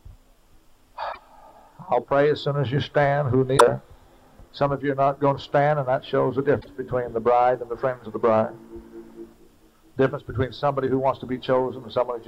I'll pray as soon as you stand. Who needs prayer? Some of you are not going to stand, and that shows the difference between the bride and the friends of the bride. Difference between somebody who wants to be chosen and somebody